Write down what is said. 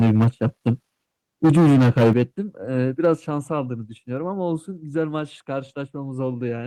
bir maç yaptım. Ucu ucuna kaybettim. Ee, biraz şans aldığını düşünüyorum ama olsun güzel maç karşılaşmamız oldu yani.